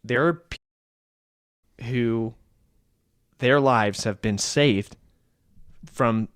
there are who their lives have been saved from